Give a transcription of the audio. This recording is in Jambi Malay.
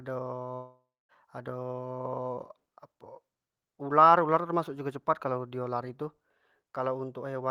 ado- ado- o- o apo ular, ular termasuk jugo cepat kalau dio lari tu, kalau untuk hewan